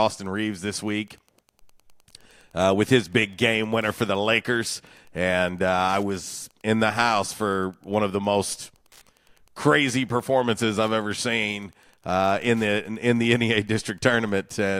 Austin Reaves this week. Uh, with his big game winner for the Lakers. And uh, I was in the house for one of the most crazy performances I've ever seen uh, in the in, in, the NEA district tournament. And